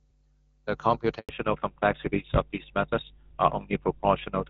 The computational complexities of these methods are only proportional to